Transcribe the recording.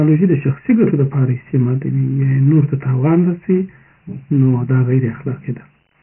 ټیکنالوژي د شخصي ګټو لپاره استعمالوي یا نورو ته تاوان رسوي، نو دا غیراخلاقي ده.